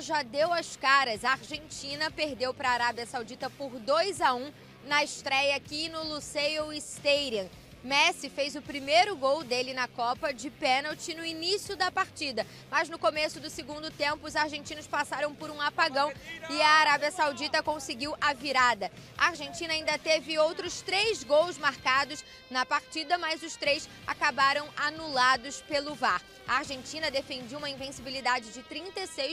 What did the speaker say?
já deu as caras. A Argentina perdeu para a Arábia Saudita por 2 a 1 na estreia aqui no Lusail Stadium. Messi fez o primeiro gol dele na Copa de pênalti no início da partida, mas no começo do segundo tempo os argentinos passaram por um apagão e a Arábia Saudita conseguiu a virada. A Argentina ainda teve outros três gols marcados na partida, mas os três acabaram anulados pelo VAR. A Argentina defendia uma invencibilidade de 36